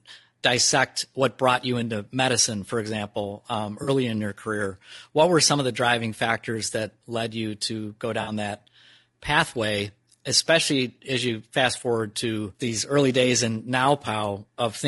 dissect what brought you into medicine, for example, um, early in your career, what were some of the driving factors that led you to go down that pathway? Especially as you fast forward to these early days in NowPow of